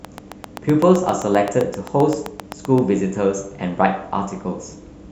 pupils are selected to host school visitors and write articles